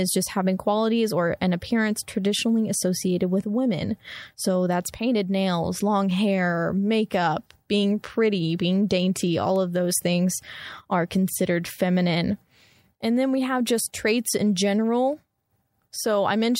just having qualities or an appearance traditionally associated with women. So that's painted nails, long hair, makeup, being pretty, being dainty, all of those things are considered feminine. And then we have just traits in general so, I